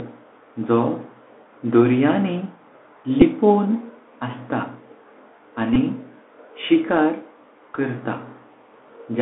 जो दोरयानी लिपों अस्ता। आणि शिकार करता